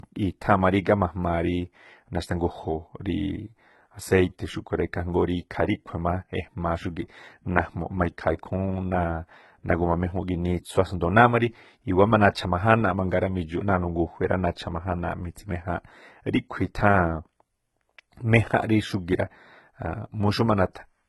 i̱tháa̱n má rígá ma̱jmaa rí naxtangu̱jo̱o̱ rí aseíti̱ xúꞌkhui̱ rá, ikhaa jngóó rí ikhaa ríꞌkhui̱ má ejmaa xúgi̱ꞌ, najmu̱ꞌ má ikhaa ikhúún náa̱ nagu̱ma méjúúnꞌ ginitsu a̱sndo̱o náá má rí i̱wáá má nacha̱ ma̱jánaaꞌ mangaa rá, mi̱dxu̱ꞌ náa̱̱ nugu̱jue̱ naxha̱ majánaa mitsi̱méjáánꞌ. Ríꞌkhui̱ i̱tháa̱n méjánꞌ rí xúgi̱ rá, aan mú xú má na̱tha̱